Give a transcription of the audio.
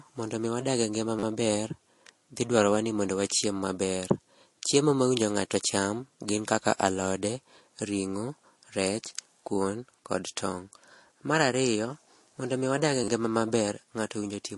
mondo mi wadag engima maber, idwarowa ni mondo wachiem maber. Chiemo mowin jore ng'ato ocham gin chiemo machalo kaka alode, ring'o, rech, ring'o kuon kod tong'. Mar ariyo mondo mi wadag engima maber ng'ato owinjo otim